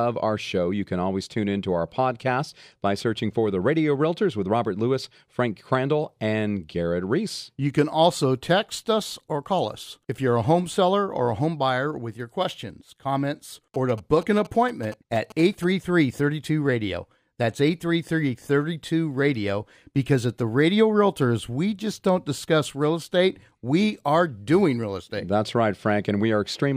of our show, you can always tune into our podcast by searching for The Radio Realtors with Robert Lewis, Frank Crandall, and Garrett Reese. You can also text us or call us if you're a home seller or a home buyer with your questions, comments, or to book an appointment at 833 32 Radio. That's 833 32 radio because at the Radio Realtors, we just don't discuss real estate, we are doing real estate. That's right, Frank. And we are extremely